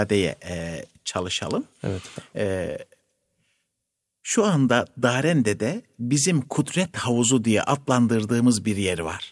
ifadeye e, çalışalım. Evet. E, şu anda Darende'de bizim kudret havuzu diye adlandırdığımız bir yer var.